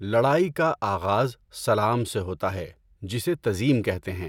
لڑائی کا آغاز سلام سے ہوتا ہے جسے تزیم کہتے ہیں۔